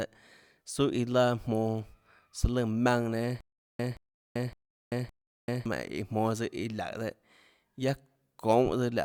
dehâ suâ iã laã jmonå søã lùnã jmaønã nénâ menèiã jmonå tsøã iã laùhå dehâ guiaâ çounhå tsøã